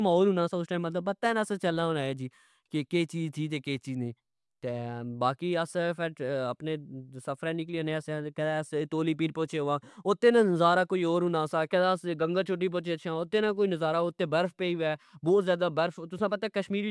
ماحول ہونا سا .جی اس ٹئم مطلب پتانئے سا چلنا ہونا جی کہ کے چیز سی کہ نئی تہ باقی آس فر آپنے سفرہ نکلی جانے سیاکدہ اساتولی پیر پوچے ہووااتھے نا نظارا کوئی ہور ہونا سا ,گنگا چوٹی جاں اتھے نا کوئی نظارا اتھے برف پئی وہ بؤ ذئدا برف تسا کی پتا کشمیر